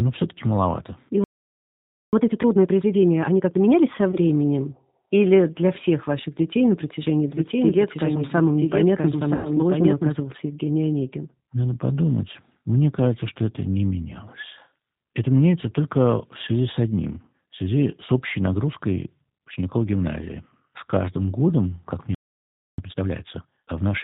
но все таки маловато. И вот эти трудные произведения, они как-то менялись со временем? Или для всех ваших детей на протяжении 20 лет, скажем, самым непонятным, самым сложным оказывался Евгений Онегин? Надо подумать. Мне кажется, что это не менялось. Это меняется только в связи с одним, в связи с общей нагрузкой учеников гимназии. С каждым годом, как мне представляется, в нашей